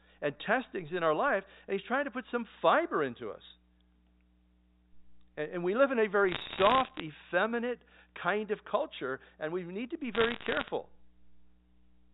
and testings in our life, and He's trying to put some fiber into us. And, and we live in a very soft, effeminate kind of culture, and we need to be very careful.